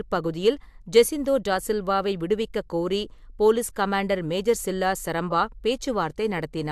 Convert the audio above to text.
பிற்பகுதியில் Jacinto da சில்வாவை விடுவிக்கக் கோரி police commander major Silas Sarampa பேச்சுவார்த்தை நடத்தினார்.